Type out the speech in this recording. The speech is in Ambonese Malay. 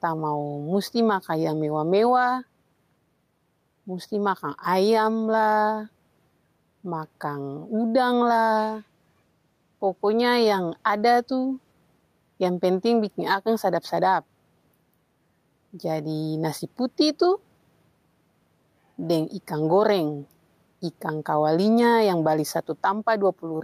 mau musti makang yang mewa-mewah, musti makang ayam lah, makang udang lah pokonya yang ada tuh yang penting biking akang sadap-sadap. Jadi nasi puti tuh deng ikang goreng ikang kawalinya yang bali satu dampa dua pulu